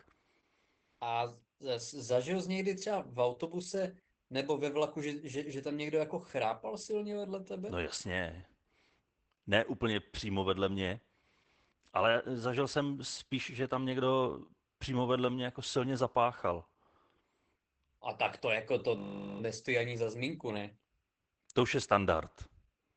A zažil jsi někdy třeba v autobuse nebo ve vlaku, že, že, že tam někdo jako chrápal silně vedle tebe? No jasně. Ne úplně přímo vedle mě, ale zažil jsem spíš, že tam někdo přímo vedle mě jako silně zapáchal. A tak to jako to nestojí ani za zmínku, ne? To už je standard.